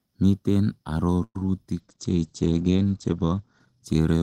miten arorutik cheichegen chebo chererok